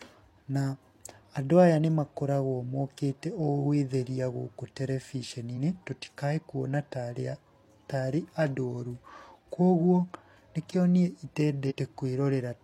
na andũ aya nĩmakoragwo mokĩte o gũĩtheria gũkũ terebicinenĩ tũtikae kuona tarĩ andũ oru. Kwoguo nĩkĩo niĩ itendete kwĩrorera